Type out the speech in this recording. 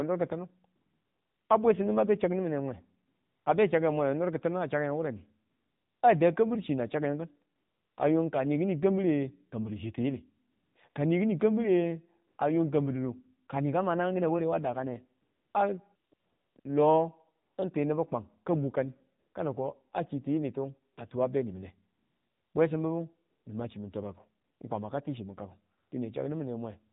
nir kituni a bwesinnimin a be chakki nimine mwe a be chakku mwe we nir ki̱ti̱n chakke n wureni a da kambir china a chake ki̱n a ying kani kini kambire kambir chi tiyili kani kini kambire a yung kambir didu kani ka ma naang kina ware wa dakane a lo n ti nibu kwang ka buu kani kano ko a chi tiyilitu a tuwa a benimine bwesim bibu nima chimin twabaku n kwama ka ti chimin kakku dine chakku nimine mwe.